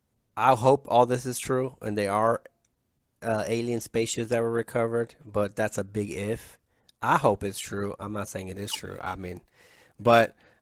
I hope all this is true and they are uh, alien spaceships that were recovered, but that's a big if. I hope it's true. I'm not saying it is true. I mean, but I mean,